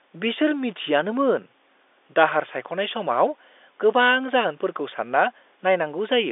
बिसोर मिथियानोमोन दाहार सायख'नाय समाव गोबां जाहोनफोरखौ सान्ना नायनांगौ जायो!